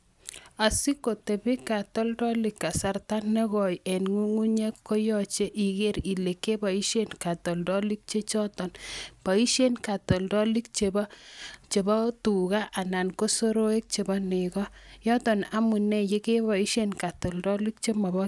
Asikotepi katoltolik kasarta nekoe en ngungunyek koyoche iker Ile keboishen katoldolik che choton, boishen katoldolik chebo tugaa anan kosoroik chebo neko, yoton amunee yekeboishen katoldolik chemobo